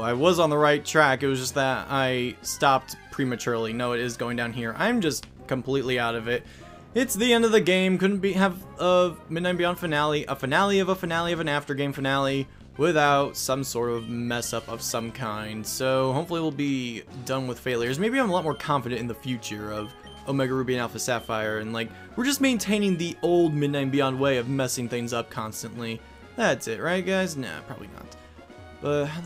I was on the right track, it was just that I stopped prematurely. No, it is going down here. I'm just completely out of it. It's the end of the game, couldn't be have a Midnight Beyond finale, a finale of a finale of an after game finale without some sort of mess up of some kind. So hopefully we'll be done with failures. Maybe I'm a lot more confident in the future of Omega Ruby and Alpha Sapphire and like we're just maintaining the old Midnight Beyond way of messing things up constantly. That's it, right guys? Nah, probably not. But how the